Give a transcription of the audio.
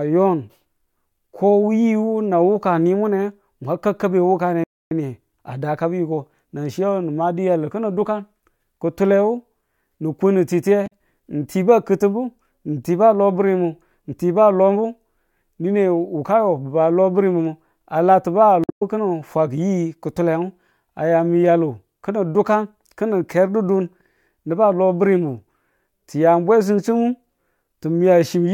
yong ko wu yi nan wu ka nimune mwa ka kabe wuka ne niye a dakabu yiko nan chi a yo ni ma diyalu ki̱nin dukan kutulewu nikun ni titiye ng ti ba ki̱tibu ng ti ba lobirimu ng ti ba lonu dine wukayo bi̱ba lobirimu a la ti ba ki̱nin fwaku yi kutulenu a ya mi yalu kinin dukan ki̱nin ker dudun nubu a lobirimu, ti ya bwesinchi, ti miya chi yi